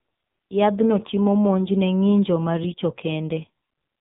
Yadhno timo monj ne ng`injo maricho kende.